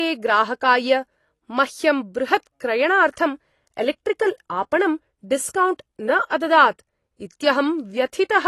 ग्राहकाय मह्यं बृहत्क्रयणार्थं एलेक्ट्रिकल् आपणं डिस्कौण्ट् न अददात् इत्यहं व्यथितः